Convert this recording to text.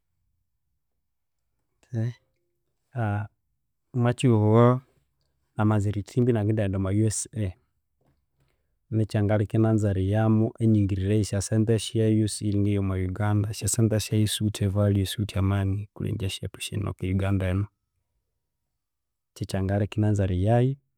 omwa kihugho namanza erithimba iningendighenda omwa USA nekyangalheka inanza eriyamu emingirirye eya eya sya sente syayu siyiringene ne eyo mwa uganda esya sente syayu siwithe e value siwithe amani kwilhenga esya enokaa eyuganda ebo kyangalheka inanza eriyayu